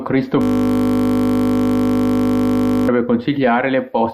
Cristóbal potrebbe conciliare le opposte